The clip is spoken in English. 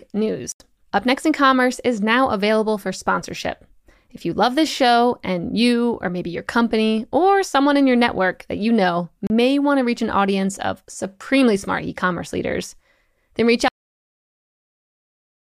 news. Up Next in Commerce is now available for sponsorship. If you love this show and you, or maybe your company, or someone in your network that you know may want to reach an audience of supremely smart e commerce leaders, then reach